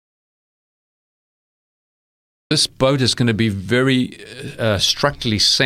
this boat is going to be very uh, uh, structurally